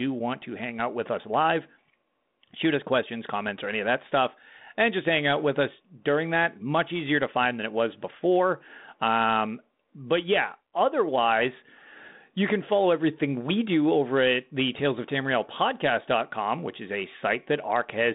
do want to hang out with us live shoot us questions, comments, or any of that stuff, and just hang out with us during that. Much easier to find than it was before. Um, but yeah, otherwise, you can follow everything we do over at the Tales of Tamriel podcast.com, which is a site that ARC has